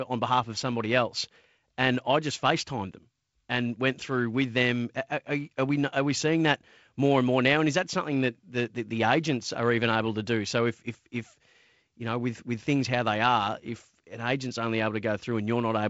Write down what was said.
on behalf of somebody else, and I just FaceTimed them and went through with them. Are, are, we are we seeing that more and more now? And is that something that the, the, the agents are even able to do? So if, if if you know with with things how they are, if an agent's only able to go through and you're not able